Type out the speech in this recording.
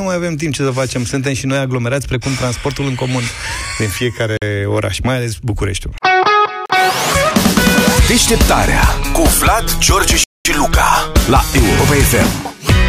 mai avem timp ce să facem. Suntem și noi aglomerați precum transportul în comun din fiecare oraș, mai ales Bucureștiul. Deșteptarea cu Vlad, George și Luca la Europa FM.